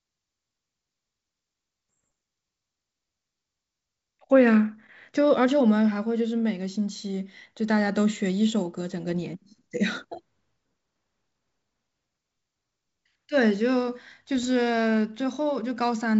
会啊，就而且我们还会就是每个星期就大家都学一首歌，整个年级这样。对，就就是最后就高三